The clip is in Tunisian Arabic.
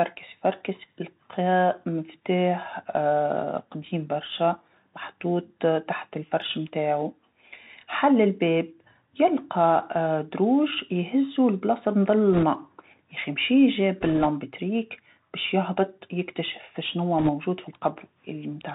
يفركس يفركس لقى مفتاح قديم برشا محطوط تحت الفرش نتاعو، حل الباب، يلقى دروج يهزو لبلاصة مظلمه، يخي مشا جاب المصباح الكهربائي باش يهبط يكتشف اشنوا موجود في القبو تاع